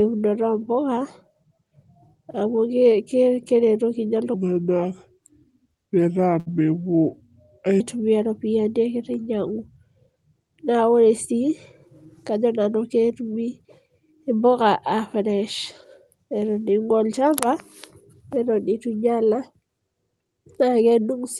Eunoto ompuka, amu keretoki nye iltung'anak metaa mepuo aitumia ropiyiani egira ainyang'u. Na ore si, kajo nanu ketumi impuka ah fresh. Eton ing'ua olchamba, eton itu inyala, na kedung' si